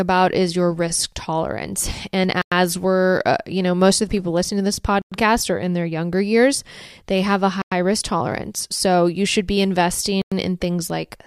about is your risk tolerance. And as we're, uh, you know, most of the people listening to this podcast are in their younger years, they have a high risk tolerance. So you should be investing in things like